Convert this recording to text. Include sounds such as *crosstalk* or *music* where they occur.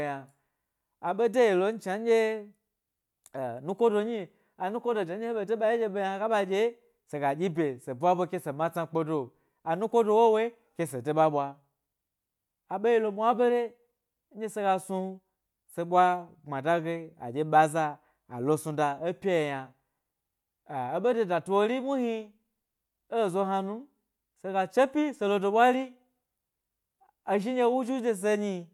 yna. Aɓe deyilo, shna nɗyo eh nuko do nyianuko de nɗye he ɓe de ɓa ye ɗye ɓem yna he gaɓa ɗye se ga ɗyi bye se ɓwa ɓwe ke matsna kpedo, anukodo wowo ee ke se de ɓa ɓwa, a ɓe yilo mwa bane ndye se ga snu se ɓwa gbmada ge aɗye ɓaza a lo snuda epyi yna, *hesitation* ɓe de da tuwori muhni, ezo hna num sega chopyi selodo bwari ezhi nɗye wujuju de se nyi